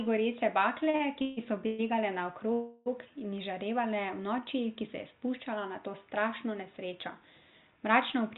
goreče bakle, ki so begale naokrog in izžarevale v noči, ki se je spuščala na to strašno nesrečo, mračno